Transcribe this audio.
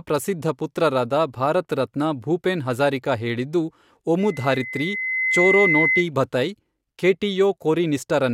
ಪ್ರಸಿದ್ಧ ಪುತ್ರರಾದ ಭಾರತ್ ರತ್ನ ಭೂಪೆನ್ ಹಜಾರಿಕಾ ಹೇಳಿದ್ದು ಒಮುಧಾರಿತ್ರಿ, ಚೊರೊನೊಟೀಬಥೈ, ಖೆಟಿಯೊಕೊರಿನಿಸ್ಟರನ್ನೈ,